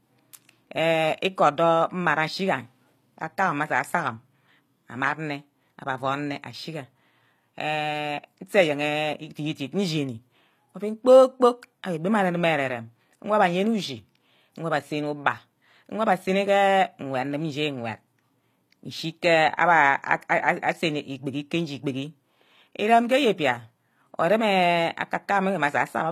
eh iikoh odor mmara nshiga akaka mme asasor agim amad me abbe ovon nne ashiga eh utu eyen idit dit nshini, oven kpor-kpork abbe-beh mma ere mme ke ereme ugwa abbe ayen ushi, ugwa abe asene uba, ngwa abbe asene ke ngwed ngum nje ngwed ishi ke abba asene ke ikpegi-ke ikpegi, irem ke jembia orum wor aka ka mme asasam